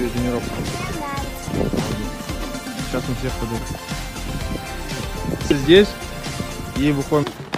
перед тренировкой? Сейчас мы всех подождем. Все здесь и выходим